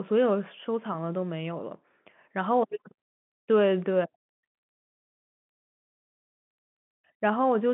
所有收藏的都没有了。然后我就对对，然后我就